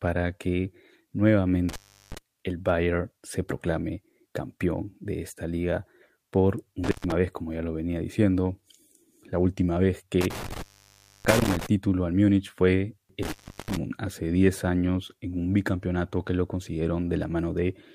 para que nuevamente el Bayern se proclame campeón de esta liga por undécima vez, como ya lo venía diciendo. La última vez que título al Múnich fue Dortmund hace 10 años en un bicampeonato que lo consiguieron de la mano de